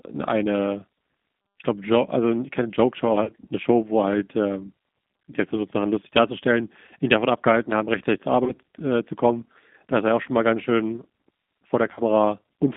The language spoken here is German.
eine, ich glaube, jo also keine Joke-Show, halt eine Show, wo halt, äh, die halt versucht, Sachen lustig darzustellen, ihn davon abgehalten haben, rechtzeitig zur Arbeit äh, zu kommen. Da ist er auch schon mal ganz schön vor der Kamera